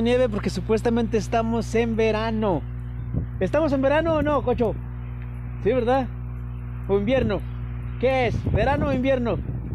nieve porque supuestamente estamos en verano. ¿Estamos en verano o no, Cocho? Sí, ¿verdad? ¿O invierno? ¿Qué es? ¿Verano o invierno?